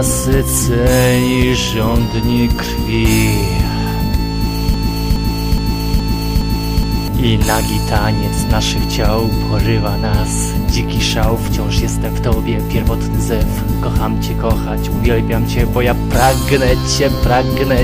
nienasyceni żądni krwi. I nagi taniec naszych ciał porywa nas Dziki szał, wciąż jestem w tobie, pierwotny zew Kocham cię kochać, uwielbiam cię, bo ja pragnę cię, pragnę